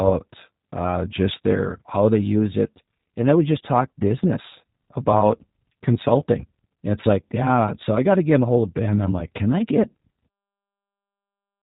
about uh, just their how they use it. And then we just talked business about consulting. And it's like, yeah, so I got to get a hold of Ben. I'm like, can I get, would it be possible to get some